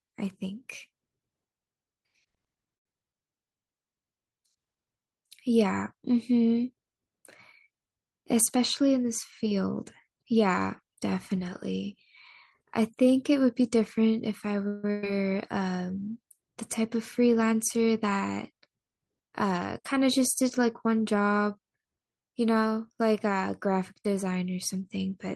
I think. Yeah, mm-hmm. Especially in this field. Yeah, definitely. I think it would be different if I were um the type of freelancer that uh kind of just did like one job, you know, like a graphic design or something, but